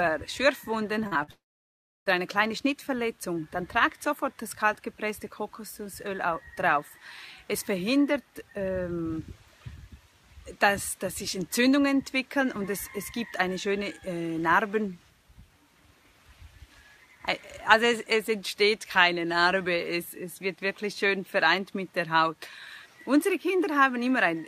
Schürfwunden habt eine kleine Schnittverletzung, dann tragt sofort das kaltgepresste Kokosnussöl drauf. Es verhindert, ähm, dass, dass sich Entzündungen entwickeln und es, es gibt eine schöne äh, Narben. Äh, also es, es entsteht keine Narbe, es, es wird wirklich schön vereint mit der Haut. Unsere Kinder haben immer ein,